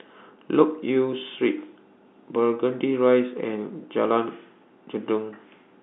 Loke Yew Street Burgundy Rise and Jalan Gendang